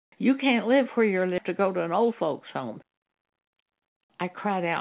You can't live where you're living to go to an old folks' home. I cried